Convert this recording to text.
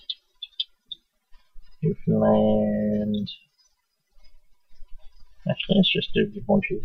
Newfoundland. Actually, let's just do 123